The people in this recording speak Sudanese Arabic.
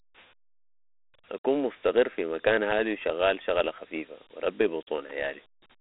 اكون مستقر في مكان هادي و شغال شغلة خفيفة و اربي بطون عيالي.